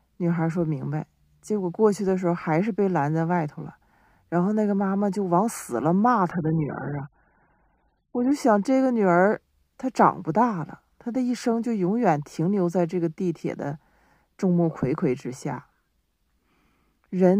女孩说明白，结果过去的时候还是被拦在外头了，然后那个妈妈就往死了骂她的女儿啊！我就想，这个女儿她长不大了。他的一生就永远停留在这个地铁的众目睽睽之下。人